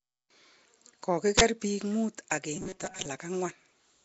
Kogiker biik muut ak ke meto alak ang'wan